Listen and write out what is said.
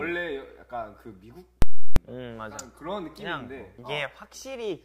원래 약간 그 미국 발음인가? 음 맞아. 그런 느낌인데 어. 이게 어. 확실히